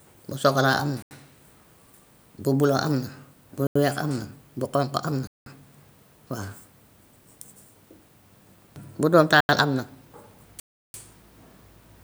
bu sokolaa am na, bu bulo am na, bu weex am na, bu xonk am na, waa, bu doomutaal am na